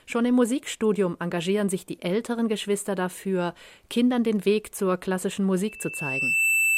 Schon im Musikstudium engagieren sich die älteren Geschwister dafür, Kindern den Weg zur klassischen Musik zu zeigen.